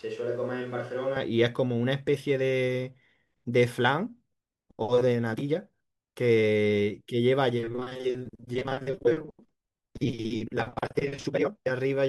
se suele comer en Barcelona y es como una especie de, de flan o de natilla que, que lleva, lleva, Y la parte superior de arriba